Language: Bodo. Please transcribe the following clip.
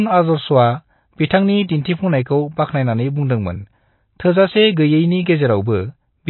आदर्शआ बिथांनि दिन्थिफुंनायखौ बाखनायनानै बुंदोंमोन "थोजासे गैयैनि गेजेरावबो,